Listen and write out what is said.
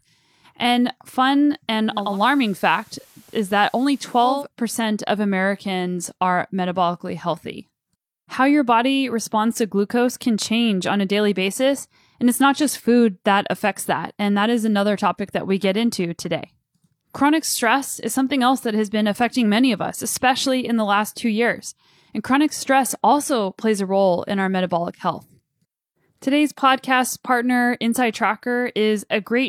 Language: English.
And fun and alarming fact is that only 12% of Americans are metabolically healthy. How your body responds to glucose can change on a daily basis, and it's not just food that affects that. And that is another topic that we get into today. Chronic stress is something else that has been affecting many of us, especially in the last two years. And chronic stress also plays a role in our metabolic health. Today's podcast partner, Inside Tracker, is a great